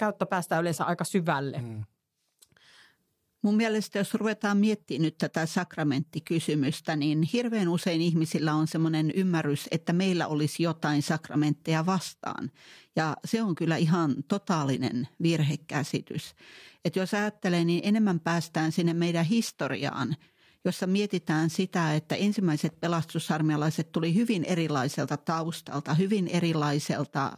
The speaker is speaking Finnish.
käyttö päästään yleensä aika syvälle. Mm. Mun mielestä, jos ruvetaan miettimään nyt tätä sakramenttikysymystä, niin hirveän usein ihmisillä on semmoinen ymmärrys, että meillä olisi jotain sakramentteja vastaan. Ja se on kyllä ihan totaalinen virhekäsitys. Että jos ajattelee, niin enemmän päästään sinne meidän historiaan, jossa mietitään sitä, että ensimmäiset pelastusarmialaiset tuli hyvin erilaiselta taustalta, hyvin erilaiselta